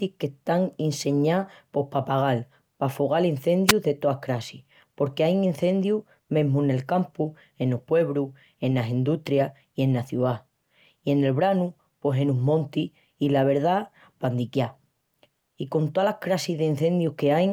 qu'están inseñás pos pa apagal, pa afogal enciendus de toa crassi porqu'ain enciendus mesmu nel campu, enos puebrus, enas endustrias i enas ciais. I nel branu pos enos montis i, la verdá, pandiquiá. I con tolas crassis d'enciendus qu'ain,